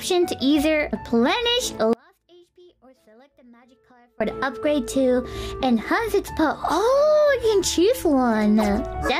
option to either replenish lost for the upgrade to enhance its power. Oh, you can choose one. Definitely,